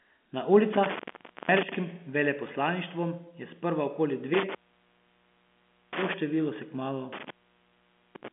Na ulicah veleposlaništvom je sprva okoli število se kmalu